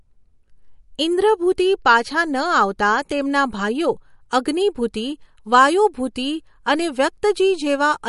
ઈંદ્રભૂતિ પાછા ન આવતાં તેમના ભાઈઓ અગ્નિભૂતિ, વાયુભૂતિ અને વ્યક્તજી જેવા